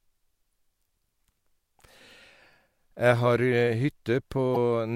Jeg har hytte på